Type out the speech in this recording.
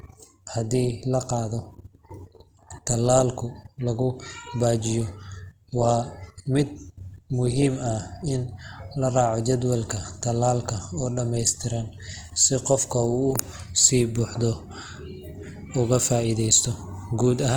hadi laqadho talaku lagu bajiyo waa mid muhim ah ini laraco jadwalka talalka oo dameystiran sii qofka oo usibuxdo ugafaideyso gud